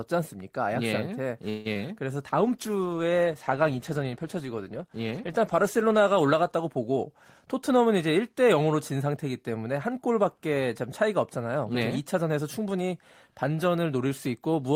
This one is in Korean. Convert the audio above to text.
졌지 않습니까? 아약스한테. 예, 예. 그래서 다음 주에 4강 2차전이 펼쳐지거든요. 예. 일단 바르셀로나가 올라갔다고 보고 토트넘은 이제 1대 0으로 진 상태이기 때문에 한 골밖에 참 차이가 없잖아요. 네. 2차전에서 충분히 반전을 노릴 수 있고